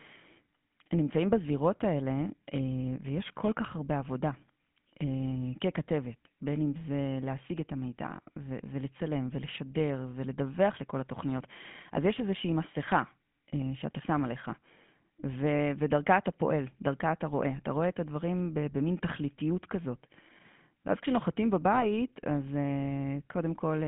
נמצאים בזירות האלה, אה, ויש כל כך הרבה עבודה אה, ככתבת, בין אם זה להשיג את המידע ו- ולצלם ולשדר ולדווח לכל התוכניות, אז יש איזושהי מסכה אה, שאתה שם עליך, ו- ודרכה אתה פועל, דרכה אתה רואה. אתה רואה את הדברים במין תכליתיות כזאת. ואז כשנוחתים בבית, אז uh, קודם כל,